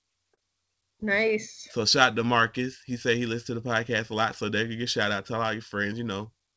Nice. So shout to Marcus. He said he listens to the podcast a lot, so there you get shout out. Tell all your friends, you know,